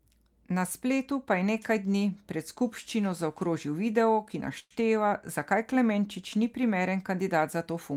Na spletu pa je nekaj dni pred skupščino zakrožil video, ki našteva, zakaj Klemenčič ni primeren kandidat za to